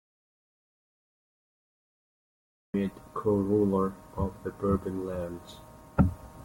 made co-ruler of the Bourbon lands.